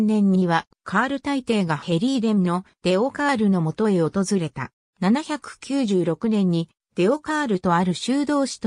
年にはカール大帝がヘリーデンのデオカールの元へ訪れた。796年にデオカールとある修道士と